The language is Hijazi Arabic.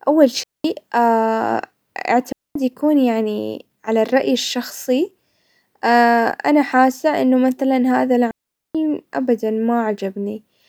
اول شي اعتمادي يكون يعني على الرأي الشخصي. انا حاسة انه مثلا هذا العمل ابدا ما عجبني،